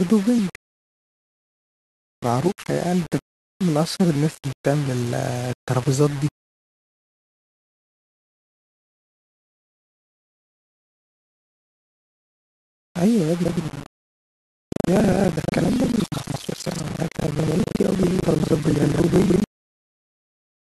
وبنج معروفة يعني ده من أشهر الناس اللي بتعمل ال- الترابيزات دي أيوة يا ابني يا ده الكلام ده من يجي 15 سنة ولا حاجة ده بقاله كتير أوي بيبيعوا ترابيزات بلياردو وبينج